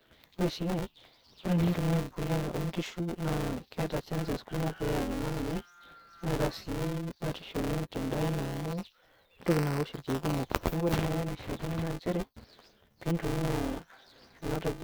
Ore si ae ore itumia ebolea onkishu naa keeta chances kumok pee eyau ena moyian. Neata sii batisho tendaa ino amu, itoki naa awosh irkeek kumok. Neaku ore naaji enaishiakino naa, nchere pee itumia ena toki